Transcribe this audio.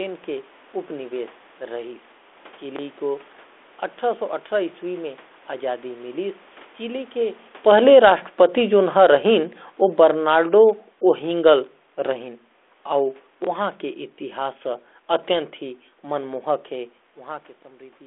कॉलोनी रिहिस। चिली ल बछर अट्ठारह सौ अट्ठारह म स्पेन ले आजादी मिले रिहीस। चिली म कृषि, साल्टपीटर, अउ तांबा के निर्यात ले आजादी के बाद आर्थिक वृद्धि के अनुभव होइस। चिली म सरकार मनके कई ठिन बदलाव होय हे। बछर उन्नीस सौ तिहत्तर म जनरल ऑगस्टो पिनोशे